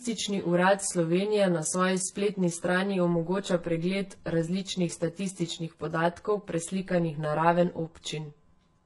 urad Slovenije na svoji spletni strani omogoča pregled različnih statističnih podatkov, preslikanih na raven občin.